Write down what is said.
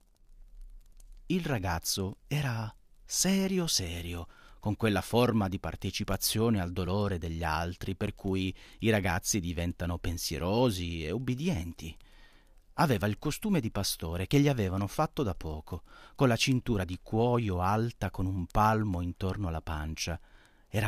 Il ragazzo era serio serio, con quella forma di partecipazione al dolore degli altri per cui i ragazzi diventano pensierosi e ubbidienti. Aveva il costume di pastore che gli avevano fatto da poco, con la cintura di cuoio alta con un palmo intorno alla pancia, era